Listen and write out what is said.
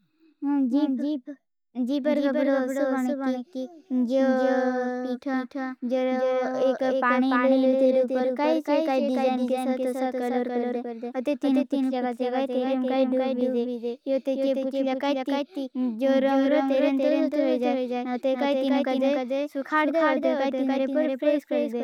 जीप जीपर गबड़ो असू बाने की। जो पीठा जोर एक पाणी लेले तेर उपर काई चे। काई डिजाइन के साथ उसा कलोर कर दे। अते तीन पुछले का ते काई तेरें काई डूप भी दे। यो ते चे पुछले काई ती जो रंग्रो तेरें तो सत्र हो जाए। अते काई तीन काई सुखाड जाए। अते काई तीन रेपर प्रेस